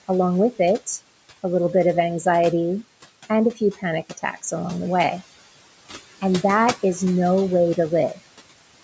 along with it, a little bit of anxiety and a few panic attacks along the way. And that is no way to live.